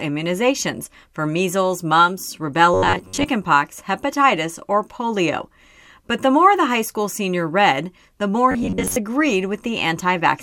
immunizations for measles, mumps, rubella, chickenpox, hepatitis, or polio. But the more the high school senior read, the more he disagreed with the anti